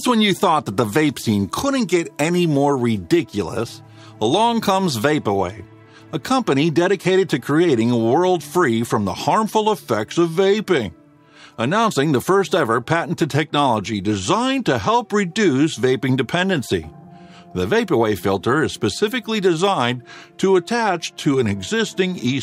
when you thought that the vape scene couldn't get any more ridiculous, along comes Vapeaway, a company dedicated to creating a world free from the harmful effects of vaping announcing the first ever patented technology designed to help reduce vaping dependency. The Vaporway filter is specifically designed to attach to an existing